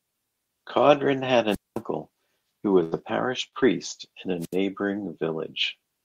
Coudrin had uncle, who was a parish priest in a neighboring village.